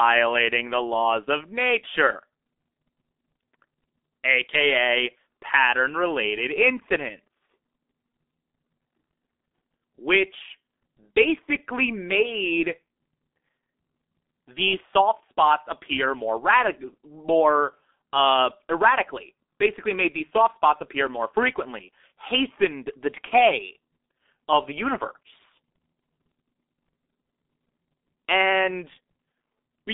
violating the laws of nature, aka pattern related incidents which basically made these soft spots appear more radic- more uh, erratically. Basically, made these soft spots appear more frequently, hastened the decay of the universe. And we